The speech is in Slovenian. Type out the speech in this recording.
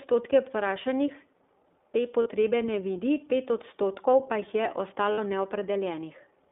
odstotke vprašanih te potrebe ne vidi, pet odstotkov pa jih je ostalo neopredeljenih.